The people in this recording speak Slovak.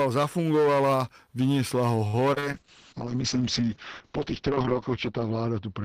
zafungovala, vyniesla ho hore, ale myslím si, po tých troch rokoch, čo tá vláda tu